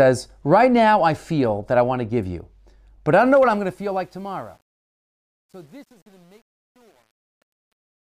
says, Right now I feel that I want to give you, but I don't know what I'm going to feel like tomorrow. So this is going to make sure, this I know I want